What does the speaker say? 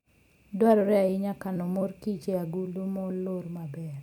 Dwarore ahinya kano mor kich e agulu ma olor maber.